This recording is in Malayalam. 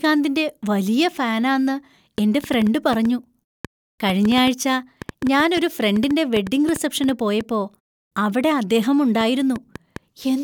രജനികാന്തിന്‍റെ വലിയ ഫാനാന്ന് എൻ്റെ ഫ്രണ്ട് പറഞ്ഞു. "കഴിഞ്ഞ ആഴ്ച, ഞാൻ ഒരു ഫ്രണ്ടിന്‍റെ വെഡിംഗ് റിസപ്ഷന് പോയപ്പോ അവിടെ അദ്ദേഹം ഉണ്ടായിരുന്നു.